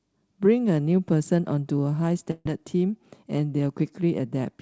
bring a new person onto a high standard team and they'll quickly adapt